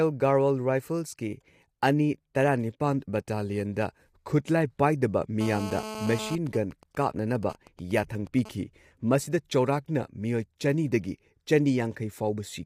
ꯒꯔꯋꯥꯜ ꯔꯥꯏꯐꯜꯁꯀꯤ ꯑꯅꯤ ꯇꯔꯥꯅꯤꯄꯥꯟ ꯕꯠꯇꯥꯂꯤꯌꯟꯗ ꯈꯨꯠꯂꯥꯏ ꯄꯥꯏꯗꯕ ꯃꯤꯌꯥꯝꯗ ꯃꯦꯁꯤꯟ ꯒꯟ ꯀꯥꯞꯅꯅꯕ ꯌꯥꯊꯪ ꯄꯤꯈꯤ, ꯃꯁꯤꯗ ꯆꯥꯎꯔꯥꯛꯅ ꯃꯤꯑꯣꯏ ꯆꯅꯤꯗꯒꯤ ꯆꯅꯤꯌꯥꯡꯈꯩ ꯐꯥꯎꯕ